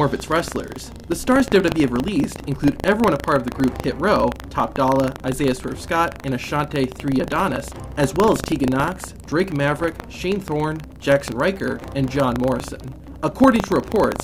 of its wrestlers. The stars WWE have released include everyone a part of the group Hit Row, Top Dolla, Isaiah Swerve Scott, and Ashante Thee Adonis, as well as Tegan Knox, Drake Maverick, Shane Thorne, Jaxson Ryker, and John Morrison. According to reports,